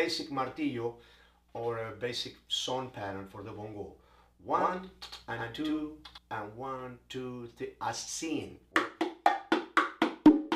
basic martillo or a basic son pattern for the bongo. One and two and one, two, three, as seen.